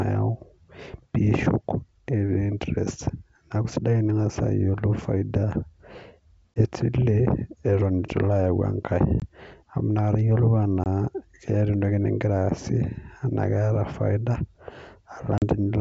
pee isho interest esile eton etu ilo ayau enkae, amu inakata iyiolou keeta entoki nigira asie tenaa keeta faida, alang tinilo